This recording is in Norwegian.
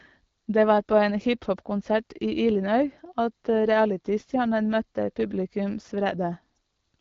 Det var på en hiphop-konsert i Illinois at realitystjernen møtte publikums vrede.